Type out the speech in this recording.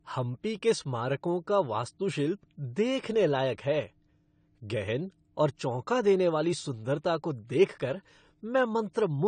हम्पी के स्मारकों का वास्तुशिल्प देखने लायक है। गहन और चौंका देने वाली सुंदरता को देखकर मैं मंत्रमुग्ध